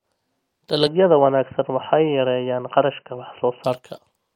Dalagyada wanaagsan waxay yareeyaan kharashka wax soo saarka.